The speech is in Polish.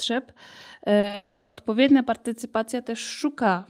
potrzeb. odpowiednia partycypacja też szuka